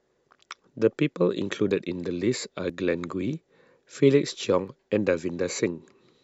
the people included in the list are Glen Goei Felix Cheong and Davinder Singh